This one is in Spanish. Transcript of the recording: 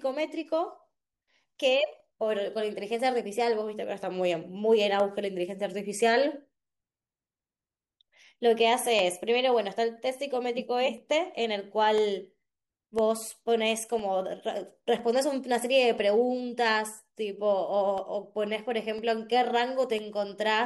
psicométrico que por, con inteligencia artificial, vos viste que ahora está muy, en- muy en auge la inteligencia artificial, lo que hace es, primero, bueno, está el test psicométrico este, en el cual... Vos pones como, re- respondes una serie de preguntas, tipo, o, o pones por ejemplo, en qué rango te encontrás